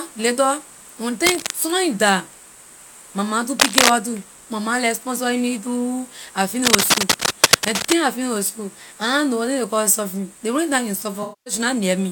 how later until soona he die my ma too pick it up too my ma left sponsoring me too I finish with school until I finish with school I na know wetin ley call suffering ley only thing la can suffer she na near me